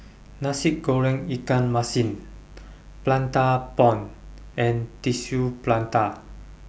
Nasi Goreng Ikan Masin Prata Bomb and Tissue Prata